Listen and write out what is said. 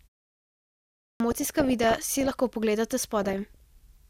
promocijska videa si lahko pogledate spodaj.